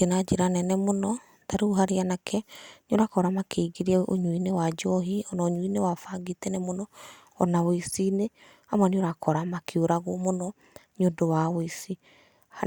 na njĩra nene mũno tarĩu harĩ anake, nĩ ũrakora makĩingĩria ũnyui-inĩ wa njohi na ũnyui-inĩ wa bangi tene mũno ona ũici-inĩ. Amwe nĩ ũrakora makĩũragwo mũno nĩ ũndũ wa ũici.